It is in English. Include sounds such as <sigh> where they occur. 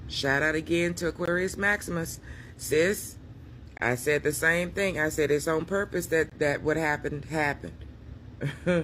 Shout out again to Aquarius Maximus. Sis, I said the same thing. I said it's on purpose that, that what happened happened. <laughs>